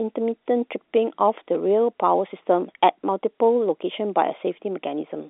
intermittent tripping of the rail power system at multiple location by A safety mechanism